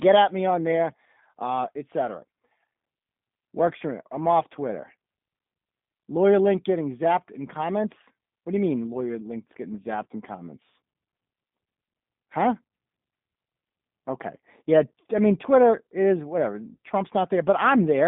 Get at me on there, uh, etc. Works for me. I'm off Twitter. Lawyer Link getting zapped in comments. What do you mean, Lawyer Link's getting zapped in comments? Huh? Okay. Yeah. I mean, Twitter is whatever. Trump's not there, but I'm there.